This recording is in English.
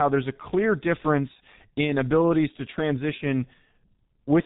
how there's a clear difference in abilities to transition with